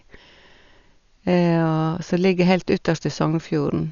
Ja, som ligger heilt ytterst i Sognefjorden.